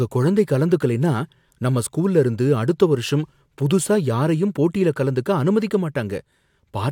குழந்தை கலந்துக்கலைன்னா, நம்ம ஸ்கூல்ல இருந்து அடுத்த வருஷம் புதுசா யாரையும் போட்டில கலந்துக்க அனுமதிக்க மாட்டாங்க.